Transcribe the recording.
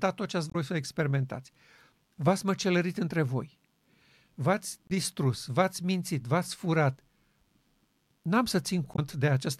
tot ce ați vrut să experimentați. V-ați măcelărit între voi. V-ați distrus, v-ați mințit, v-ați furat. N-am să țin cont de această